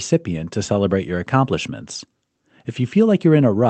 recipient to celebrate your accomplishments. If you feel like you're in a rut